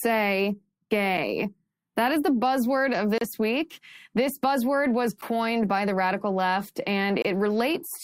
say gay. That is the buzzword of this week. This buzzword was coined by the radical left, and it relates